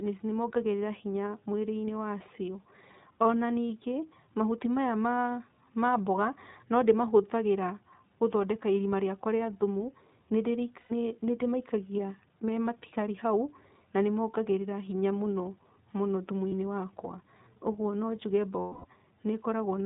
nĩ mongereraga hĩnya mĩĩrĩ-inĩ yacĩo. Ona nĩngĩe mahũtĩ maya mamboga no ndĩ mahũthagĩra gũthondeka ĩrĩma rĩakwa rĩa thũmũ, nĩ ndĩ maĩkagĩa me matĩgarĩ haũ na nĩ mongeragera hĩnya mũno, mũno thũmũ-ĩnĩ wakwa. Ũgũo no njũge mboga nĩ ĩkoragwo na